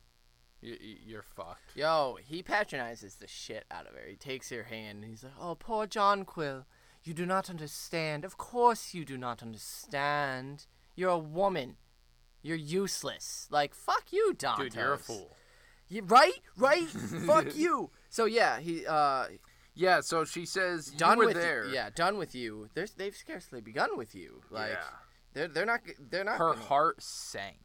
Y- you're fucked. Yo, he patronizes the shit out of her. He takes her hand and he's like, Oh, poor Jonquil. You do not understand. Of course you do not understand. You're a woman. You're useless. Like, fuck you, Dantos. Dude, you're a fool. Yeah, right, right. Fuck you. So yeah, he. uh Yeah. So she says done you were with there. You. Yeah, done with you. they they've scarcely begun with you. Like yeah. they're they're not they're not. Her gonna... heart sank.